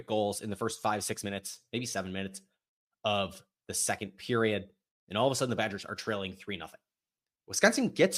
goals in the first five, six minutes, maybe seven minutes of the second period. And all of a sudden, the Badgers are trailing 3 0. Wisconsin gets